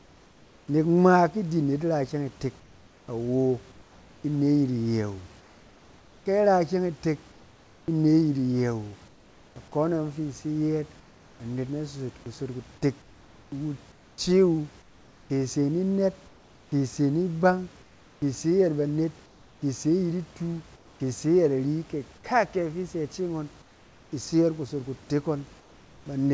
Nek mgma ki idi anet na ikyɛng itek a wo ine a yit iyɛ wu. kɛ a na ikyɛng itek ine a yit iyɛ wu. A kɔn e yɔng fi ise yɛɛt anet na sot kusot kutek iwu ice wu. Ke ase ni nɛt ke ase ni bang ke se ayɛt ari, ke ka ke fi ise ice ngɔn ise yɛɛt kusot kutek ngɔn banet